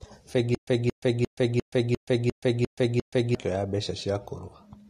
Bengi makĩoya mbeca cĩa akũrũ